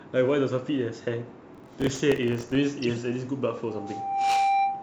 like why does our feet has hair they say it is this is it is good blood flow or something